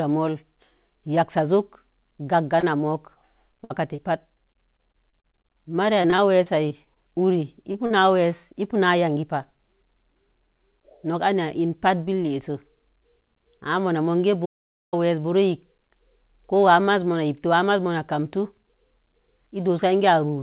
tinramolil yaksa joke ganga a'a moookə waketepata mariya na weesə i wuri i pina weesipa. l pi na yangi ba'a nok an ya bante billək ase ama moon ge we, esə. bore yinkə kowa maiz ma yinkə wa maiz si a'a gam tuhu. i do̱o̱ka i kii a'a ruruto